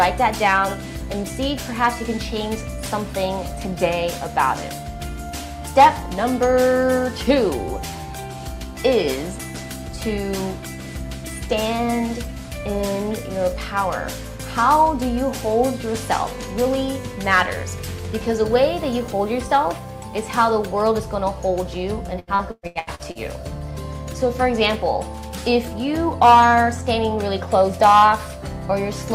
write that down, and see perhaps you can change something today about it. Step number two is to stand in your power. How do you hold yourself really matters because the way that you hold yourself is how the world is going to hold you and how it's going to react to you. So for example, if you are standing really closed off or you're slumping